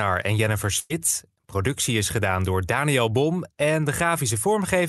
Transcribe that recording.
en Jennifer Smit. Productie is gedaan door Daniel Bom. En de grafische vormgeving